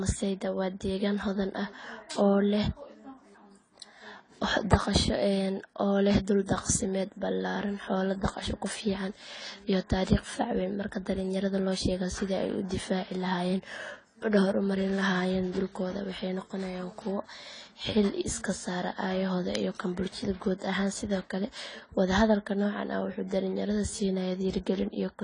masaayda waa deegaan hodan ah oo leh dhul daaqsimeed ballaaran xoolo dhaqasho ku fiican iyo taariikh fac weyn marka dhalinyarada loo sheego sidii ay u difaaci lahaayeen una horumarin lahaayeen dhulkooda waxay noqonayaan kuwo xil iska saara aayahooda iyo kan bulshada guud ahaan sidoo kale wada hadalka noocan ah wuxuu dhalinyarada siinayaa dhiirigelin iyo